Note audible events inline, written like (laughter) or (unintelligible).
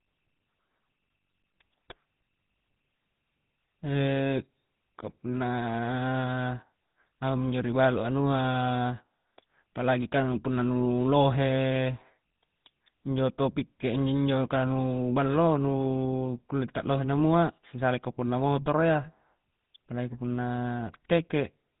(hesitation) ka punna (unintelligible) minjo ri balu anua apalagi kang punna nu lohe injo oto pikke a injo-njo ka nu ballo nu kulle ta lohe na mua' sisalai ka punna motoro iya apalagi ka punna a'teke